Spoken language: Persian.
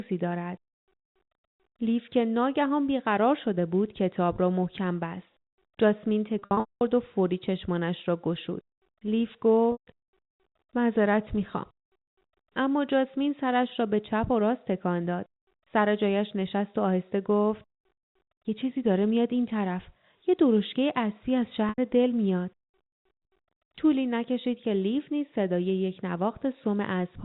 دارد. لیف که ناگهان بیقرار شده بود کتاب را محکم بست. جاسمین تکان خورد و فوری چشمانش را گشود. لیف گفت معذرت میخوام. اما جاسمین سرش را به چپ و راست تکان داد. سر جایش نشست و آهسته گفت یه چیزی داره میاد این طرف. یه درشگه اسبی از شهر دل میاد. طولی نکشید که لیف نیز صدای یک نواخت سوم اسبها